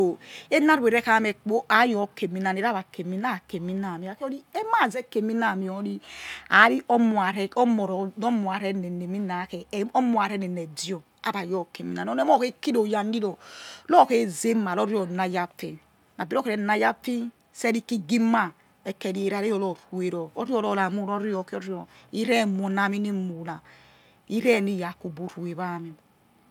o̱ eni arue rekhamekpo ha your ke mi na ni ra ha ra ke mi na ya meh he kha khe yor tse ha̱ ra ke mi na ha̱ meh ha̱ ri omoh ra re reh edior ha ra yor ke he̱ mi na oni emoh okhei ki ri oya ni ror ror khei zi̱ ema ri or khe na yi̱ afe abi rukherena yi afi seriki gimah ekeri erara irioro ruwe or